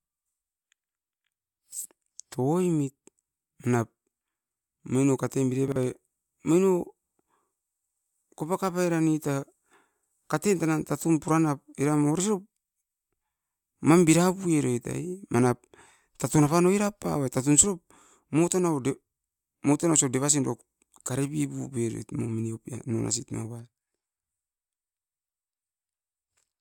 Moino kopa kapai ran nita moinom oro tatu puaai. Katen tan tatun pura nap noit aus osirop mam bira puieroit ai. Manap tatun apan oirap pipaoim, mo tanau oro de vasin kare pavoi.